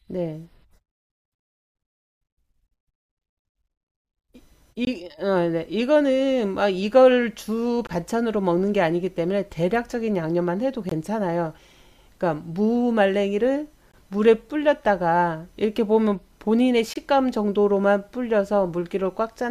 네. 이, 어, 네. 이거는 막 이걸 주 반찬으로 먹는 게 아니기 때문에 대략적인 양념만 해도 괜찮아요. 그러니까 무말랭이를 물에 불렸다가 이렇게 보면 본인의 식감 정도로만 불려서 물기를 꽉 짠